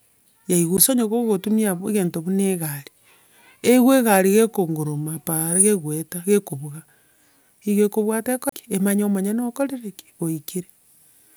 yaigure gose onya kogotumia egento buna egari, eigwe egari kekonguruma para, kegoeta kekobuga, igo ekobwata ekore ki? Emanye omonyene okorire ki? Oikire.